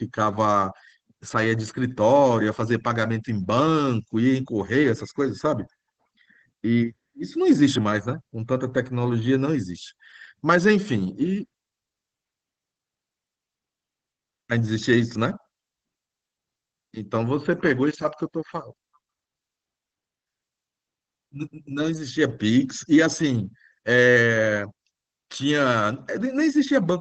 ficava, saía de escritório, ia fazer pagamento em banco, ia em correio, essas coisas, sabe? E isso não existe mais, né? Com tanta tecnologia, não existe. Mas enfim, e ainda existia isso, né? Então você pegou e sabe o que eu tô falando. N- Não existia Pix e assim é, tinha é, nem existia banco